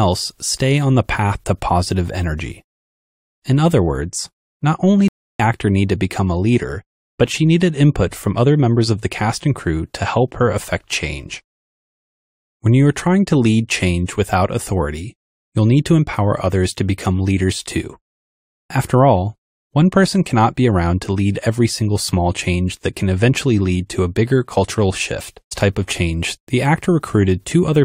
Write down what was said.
else stay on the path to positive energy. In other words, not only actor need to become a leader, but she needed input from other members of the cast and crew to help her affect change. When you are trying to lead change without authority, you'll need to empower others to become leaders too. After all, one person cannot be around to lead every single small change that can eventually lead to a bigger cultural shift. type of change, the actor recruited two other